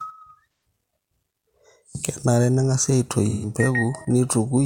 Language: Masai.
kenare nengasi aitoi embekunneitukui